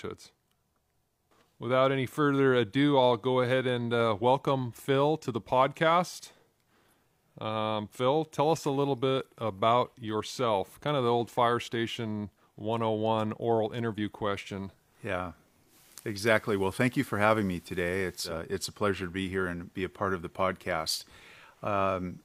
hoods without any further ado, I'll go ahead and uh, welcome Phil to the podcast. Um, Phil, tell us a little bit about yourself, kind of the old fire station 101 oral interview question. Yeah, exactly. Well, thank you for having me today. It's, uh, it's a pleasure to be here and be a part of the podcast. Um,